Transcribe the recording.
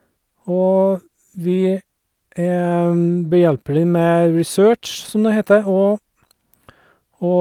Og vi er behjelpelig med research, som det heter, og